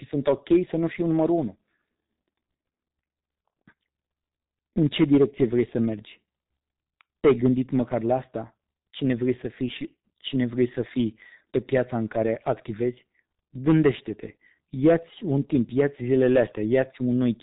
sunt ok să nu fiu numărul unu. În ce direcție vrei să mergi? Te-ai gândit măcar la asta? Cine vrei să fii și cine vrei să fii pe piața în care activezi, gândește-te. Iați un timp, iați zilele astea, iați un weekend.